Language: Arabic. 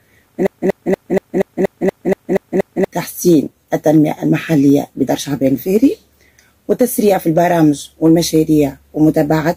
من تحسين التنمية المحلية بدار شعبان الفهري وتسريع في البرامج والمشاريع ومتابعتها